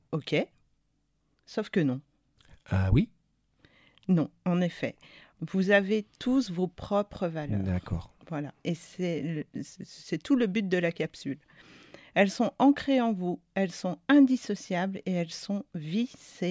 OK, sauf que non. Ah oui Non, en effet. Vous avez tous vos propres valeurs. D'accord. Voilà, et c'est tout le but de la capsule. Elles sont ancrées en vous, elles sont indissociables et elles sont viscérales.